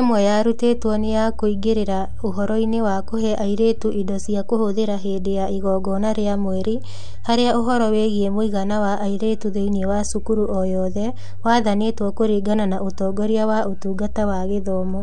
ĩmwe yarutirwo nĩ ya kũingĩrĩra ũhoro-inĩ wa kũhe airĩtu indo cia kũhũthĩra hĩndĩ ya igongona rĩa mweri, harĩa ũhoro wĩgiĩ mũigana wa airĩtu thĩinĩ wa cukuru o yothe wathanĩtwo kũringana na ũtongoria wa Ũtungata wa Gĩthomo.